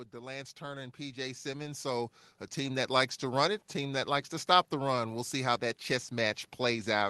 with Delance Turner and PJ Simmons. So a team that likes to run it, team that likes to stop the run. We'll see how that chess match plays out